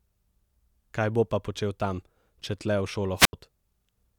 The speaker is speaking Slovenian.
Kaj bo pa počel tam, če tle v šolo hod?